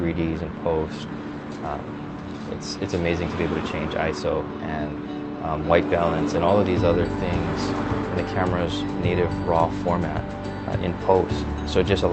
R3Ds and post. Um, it's, it's amazing to be able to change ISO and um, white balance and all of these other things in the camera's native RAW format uh, in post. So it just